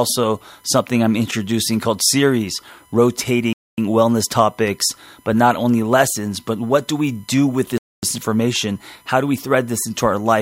also something I'm introducing called series, rotating wellness topics, but not only lessons, but what do we do with this information? How do we thread this into our life